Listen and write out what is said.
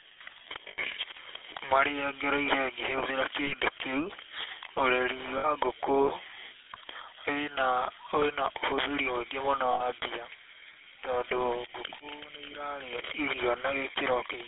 Marĩa ngereire ngĩhũthĩra kĩndũ kĩu, ũreri ngũkũ wĩna ũhũthĩri mũingĩ mũno wa mbia, tondũ ngũkũ nĩ irarĩa irio na gĩkĩro kĩa